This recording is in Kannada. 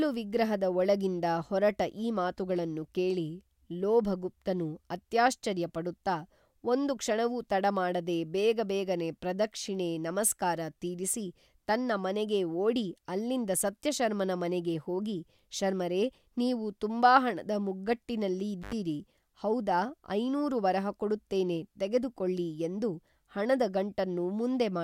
ವಿಗ್ರಹಗದ ಒಳಗಿಂದ ಹೊರಟ ಈ ಮಾತುಗಳನ್ನು ಕೇಳಿ ಲೋಭಗುಪ್ತನು ಅತ್ಯಾಶ್ಚರ್ಯ ಪಡುತ್ತಾ ಒಂದು ಕ್ಷಣವೂ ತಡಮಾಡದೆ ಬೇಗಬೇಗನೆ ಪ್ರದಕ್ಥಿಣೆ ಸಮಸ್ಕಾರ ತೀರಿಸಿ ತನ್ನ ಮನೆಗೇ ಓಡಿ ಅಲ್ಲಿಂದ ಸತ್ಯಶರ್ಮನ ಮನೆಗೇ ಹೋಗಿ ಶರ್ಮರೇ ನೀವು ತುಂಬಾ ಹಣದ ಮುಗ್ಗಟ್ಟಿನಲ್ಲಿ ಇದ್ದೀರಿ, ಹೌದಾ ಐನೂರು ವರಹ ಕೊಡುತ್ತೇನೆ ತೆಗೇದುಕೊಳ್ಳಿ ಎಂದನು ಹಣದ ಗಂಟನ್ನು ಮುಂದೆ